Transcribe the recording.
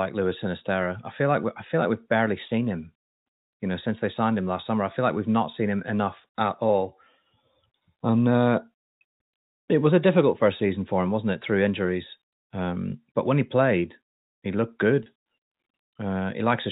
like Luis Sinisterra. I feel like we, I feel like we've barely seen him, you know, since they signed him last summer. I feel like we've not seen him enough at all, and uh, it was a difficult first season for him, wasn't it? Through injuries, um, but when he played, he looked good. Uh, he likes a